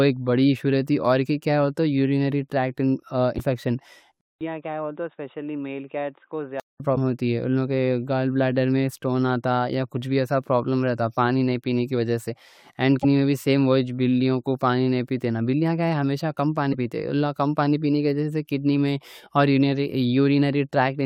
ایک بڑی ایشو رہتی۔ اور کیا ہوتا؟ یورینری ٹریکٹ انفیکشن رہتا، اسپیشلی میل کیٹس کو زیادہ پرابلم رہتی، انہوں کے گال بلیڈر میں اسٹون آتا یا کچھ بھی ایسا پرابلم رہتا، پانی نہیں پینے کی وجہ سے۔ کیڈنی میں بھی، بلیاں کیا، ہمیشہ کم پانی پیتے، کم پانی پینے کی وجہ سے کیڈنی میں اور یورینری ٹریکٹ